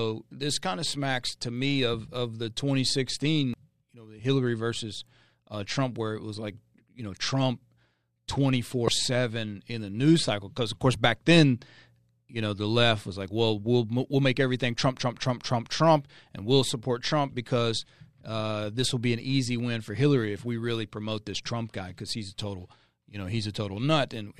So this kind of smacks to me of of the 2016, you know, the Hillary versus uh, Trump, where it was like you know Trump 24 seven in the news cycle because of course back then. You know the left was like, well, we'll we'll make everything Trump, Trump, Trump, Trump, Trump, and we'll support Trump because uh, this will be an easy win for Hillary if we really promote this Trump guy because he's a total, you know, he's a total nut, and